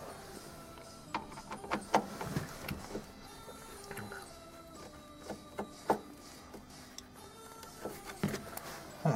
Huh.